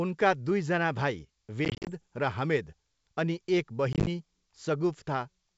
उनका दुईजना भाइ, वेहिद र हमेद अनि एक बहिनी, सगुफ्ता